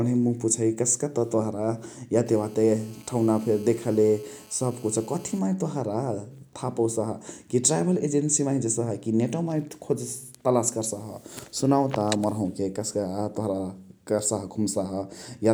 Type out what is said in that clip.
बणही मुइ पुछइ कस्क तोहरा याते वाते ठउना देखले सब कुछ कथी माहे तोहरा थापउसाहा कि त्राभल एजेन्सी माहे देसहा कि नेटवा माहे खोज तलास कर्साह सुनाउ ता मोरहु के कस्का तोहरा कर्साह घुम्साह